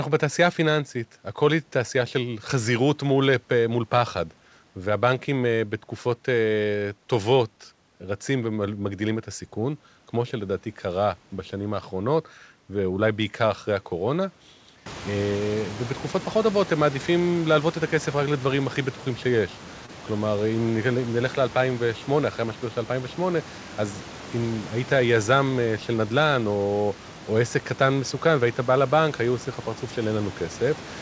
אנחנו בתעשייה הפיננסית, הכל היא תעשייה של חזירות מול, אה, מול פחד, והבנקים אה, בתקופות אה, טובות רצים ומגדילים את הסיכון, כמו שלדעתי קרה בשנים האחרונות, ואולי בעיקר אחרי הקורונה. אה, ובתקופות פחות טובות הם מעדיפים להלוות את הכסף רק לדברים הכי בטוחים שיש. כלומר, אם נלך ל-2008, אחרי המשבר של 2008, אז אם היית יזם אה, של נדל"ן או, או עסק קטן מסוכן והיית בא לבנק, היו עושים לך פרצוף של אין לנו כסף.